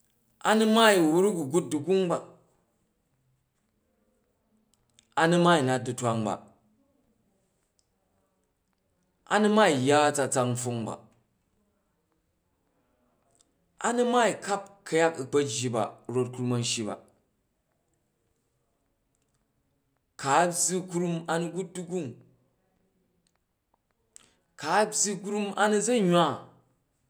a nu maai u̱ wruk u̱ gut du̱gung ba, a nu maai u̱ nat du̱twang ba, a nu maai u̱ nat du̱twong ba, a nu maai u̱ yya a̱tsatsak npfwong ba, a nu maai u̱ kap ku̱yak u̱ kpa jyi ba rot krum n shyi ba, ku byyi krum a nu za nywa,